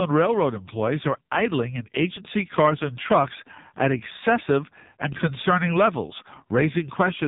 Railroad employees are idling in agency cars and trucks at excessive and concerning levels, raising questions